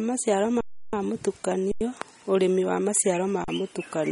maciaro ma mũtukanio: ũrĩmi wa maciaro ma mũtukanio